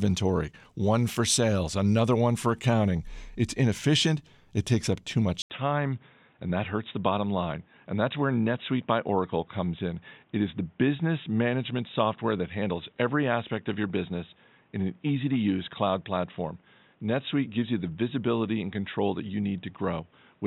inventory, one for sales, another one for accounting. It's inefficient, it takes up too much time, and that hurts the bottom line. And that's where NetSuite by Oracle comes in. It is the business management software that handles every aspect of your business in an easy to use cloud platform. NetSuite gives you the visibility and control that you need to grow. With